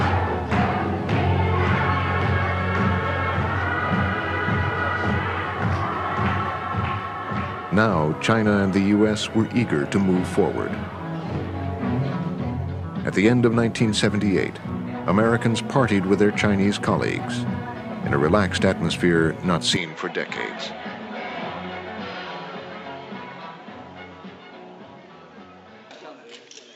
Now, China and the U.S. were eager to move forward. At the end of 1978, Americans partied with their Chinese colleagues in a relaxed atmosphere not seen for decades.